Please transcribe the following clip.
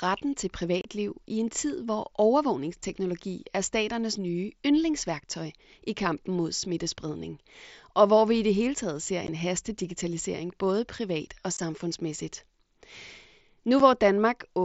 retten til privatliv i en tid, hvor overvågningsteknologi er staternes nye yndlingsværktøj i kampen mod smittespredning, og hvor vi i det hele taget ser en haste digitalisering både privat og samfundsmæssigt. Nu hvor Danmark